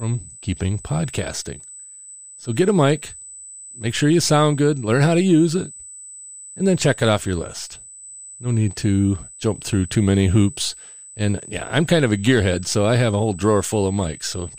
from keeping podcasting. So get a mic, make sure you sound good, learn how to use it, and then check it off your list. No need to jump through too many hoops. And yeah, I'm kind of a gearhead, so I have a whole drawer full of mics. So